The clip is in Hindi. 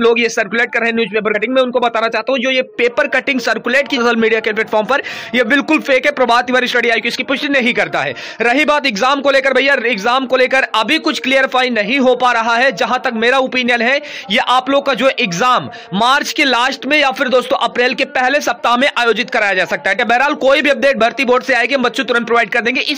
लोग ये सर्कुलेट कर रहे हैं न्यूज पेपर कटिंग में उनको बताना चाहता हूँ जो ये paper cutting circulate social media के प्लेटफॉर्म पर यह बिल्कुल फेक है प्रभात तिवारी स्टडी आई इसकी पुष्टि नहीं करता है रही बात एग्जाम को लेकर भैया एग्जाम को लेकर अगर अभी कुछ क्लियरफाई नहीं हो पा रहा है जहां तक मेरा ओपिनियन है ये आप लोग का जो एग्जाम मार्च के लास्ट में या फिर दोस्तों अप्रैल के पहले सप्ताह में आयोजित कराया जा सकता है है बहरहाल कोई भी अपडेट भर्ती बोर्ड से आएगी हम बच्चों तुरंत प्रोवाइड कर देंगे इस